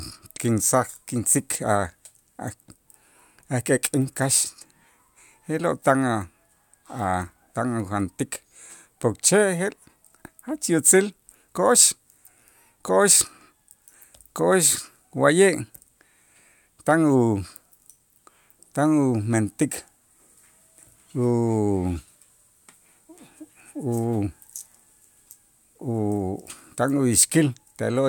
kinsaj kintz'ik a' a' k'ek'en k'aax je'lo' tan a' a' tan ujantik pokche' je' jach yutzil ko'ox ko'ox ko'ox wa'ye' tan u tan umentik u- u- u tan uyixkil te'lo'